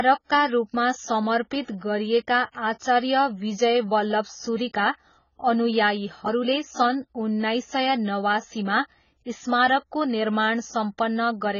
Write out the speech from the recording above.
स्मारकका रूपमा समर्पित गरिएका आचार्य विजय वल्लभसुरीका अनुयायीहरूले सन् उन्नाइस सय नवासीमा स्मारकको निर्माण सम्पन्न